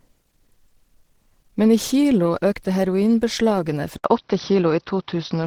Men i kilo økte heroinbeslagene fra 8 kilo i 2007